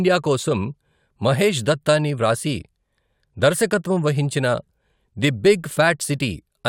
India కోసం మహేష్ దత్తాని వ్రాసి, దర్శకత్వం వహించిన ది బిగ్ ఫ్యాట్ సిటీ